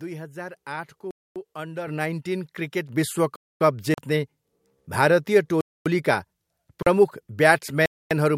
दुई हजार आठको अन्डर नाइन्टिन क्रिकेट विश्वकप जित्ने भारतीय टोलीका प्रमुख ब्याट्समेनहरूमध्ये